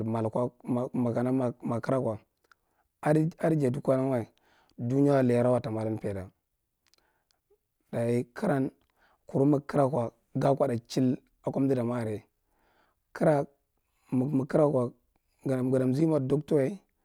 maīmal kwa, makana ma- ma kara kwa, adi ja dukkwalangwa dunya lairawa ta mwa lan paida. Dayi karan, kuru mig kara kwa, ga kwaɗa chil aka amda damwa are ye. Kara mig- mig kara kwa, gada mzi mwa docta ye,